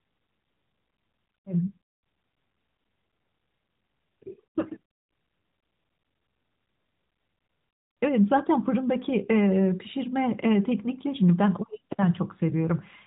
Evet, zaten fırındaki e, pişirme e, tekniklerini ben o yüzden çok seviyorum.